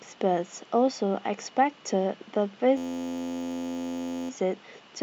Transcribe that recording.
experts also expect the visit to